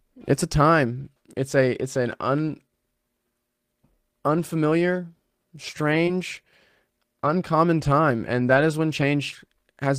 it's a time it's a it's an un unfamiliar, strange, uncommon time, and that is when change has